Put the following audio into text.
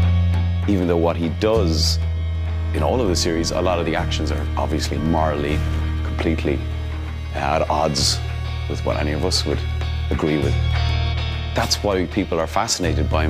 even though what he does in all of the series, a lot of the actions are obviously morally completely at odds with what any of us would agree with. That's why people are fascinated by him